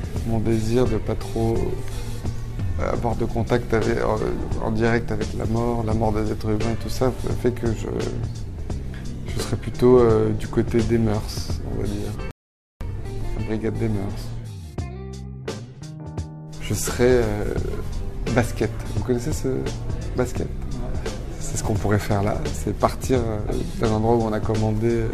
mon désir de ne pas trop avoir de contact avec, en direct avec la mort, la mort des êtres humains, tout ça, fait que je, je serais plutôt euh, du côté des mœurs, on va dire, la brigade des mœurs. Je serais euh, basket. Vous connaissez ce basket c'est ce qu'on pourrait faire là, c'est partir euh, d'un endroit où on a commandé euh,